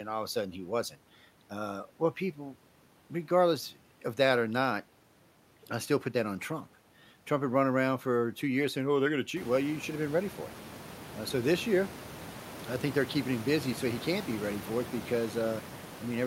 then all of a sudden he wasn't. Uh, well, people, regardless of that or not, I still put that on Trump. Trump had run around for two years saying, "Oh, they're going to cheat." Well, you should have been ready for it. Uh, so this year, I think they're keeping him busy so he can't be ready for it because, uh, I mean, every